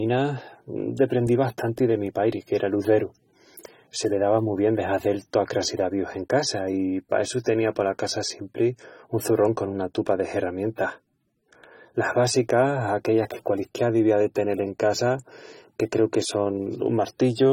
maninas... deprendí bastanti de mi pairi, que era luzeru, se le dava mu bien de hazel toa crassi d'avíus en casa i pa essu tenía pola casa siempri un çurrón con una tupa de herramientas. Las básicas, aquellas que qualisquiá devía de tenel en casa, que creu que son un martillu,